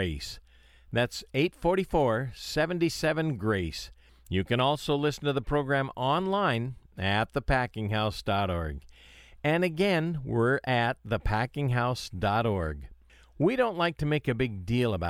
Grace. That's 844 77 Grace. You can also listen to the program online at thepackinghouse.org. And again, we're at thepackinghouse.org. We don't like to make a big deal about